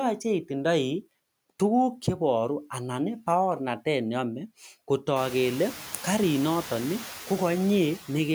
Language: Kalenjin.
koyoche itindoi tukuk cheiboru Alan baornatet neyome kotok kele kariniton KO KO inyee